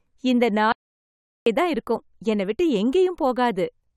இந்த நாய் தான் இருக்கும் என்னை விட்டு எங்கேயும் போகாது.